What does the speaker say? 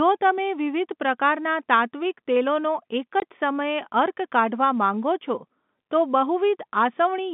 જો તમે વિવિધ પ્રકારના તાત્ત્વિક તેલોનો એક જ સમયે અર્ક કાઢવા માંગો છો, તો બહુવિધ આસવણી